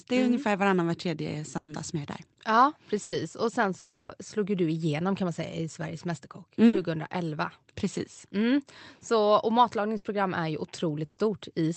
Det är mm. ungefär varannan, var tredje söndag som jag är där. Ja, precis. Och sen slog du igenom kan man säga i Sveriges Mästerkock mm. 2011. Precis. Mm. Så, och matlagningsprogram är ju otroligt stort i